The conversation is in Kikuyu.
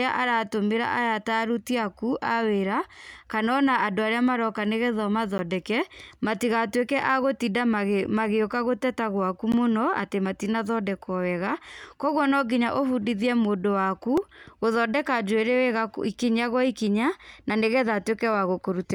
arĩa aratũmĩra aya ta aruti aku a wĩra, kanona andũ arĩa maroka nĩgetha ũmathondeke, matigatwĩke agũtinda magĩ magĩũka gũteta gwaku mũno, atĩ matinathondekwo wega, kwoguo nonginya ũbundithie mũndũ waku gũthondeka njwĩrĩ wega kũ ikinya gwa ikinya, nanĩgetha atuĩke wa gũkũrutĩra